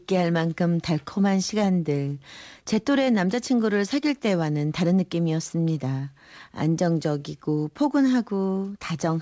잊게 할 만큼 달콤한 시간들. 제 또래 남자친구를 사귈 때와는 다른 느낌이었습니다. 안정적이고 포근하고